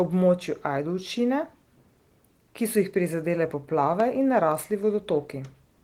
območju Ajdovščine, ki so jih prizadele poplave in narasli vodotoki.